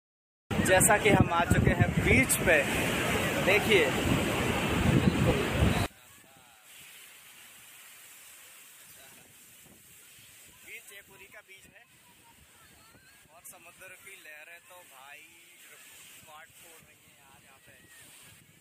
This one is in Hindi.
जैसा कि हम आ चुके हैं बीच पे देखिए बीच ये का बीच है और समुद्र की लहरें तो भाई पाट फोड़ रही हैं यार यहाँ पे